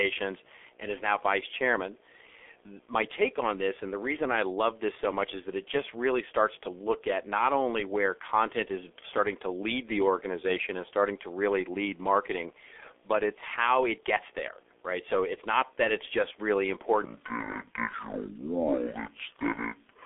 communications and is now vice chairman. My take on this, and the reason I love this so much, is that it just really starts to look at not only where content is starting to lead the organization and starting to really lead marketing, but it's how it gets there right? So it's not that it's just really important in a digital world. It's that it